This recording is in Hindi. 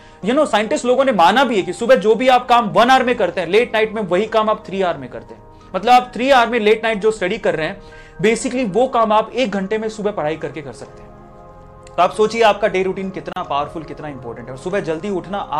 यू नो साइंटिस्ट लोगों ने माना भी है कि सुबह जो भी आप काम वन आवर में करते हैं लेट नाइट में वही काम आप थ्री आवर में करते हैं मतलब आप थ्री आवर में लेट नाइट जो स्टडी कर रहे हैं बेसिकली वो काम आप एक घंटे में सुबह पढ़ाई करके कर सकते हैं तो आप सोचिए आपका डे रूटीन कितना पावरफुल कितना इंपॉर्टेंट है और सुबह जल्दी उठना